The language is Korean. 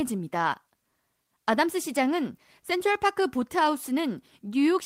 가능해집니다. 아담스 시장은 센트럴파크 보트하우스는 뉴욕